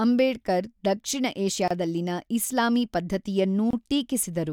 ಅಂಬೇಡ್ಕರ್ ದಕ್ಷಿಣ ಏಷ್ಯಾದಲ್ಲಿನ ಇಸ್ಲಾಮೀ ಪದ್ಧತಿಯನ್ನೂ ಟೀಕಿಸಿದರು.